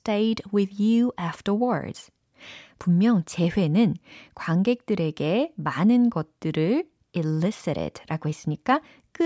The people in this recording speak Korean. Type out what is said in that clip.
stayed with you afterwards? 분명 재회는 관객들에게 많은 것들을 elicited 라고 했으니까